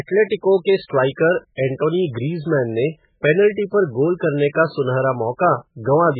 Atletico के striker Antoine Griezmann ने, penalty पर गोल करने का सुनहरा मौक़ा गँवा